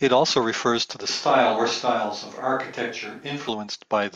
It also refers to the style or styles of architecture influenced by